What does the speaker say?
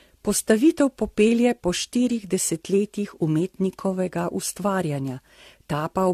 Postavitev popelje po štirih desetletjih umetnikovega ustvarjanja, ta pa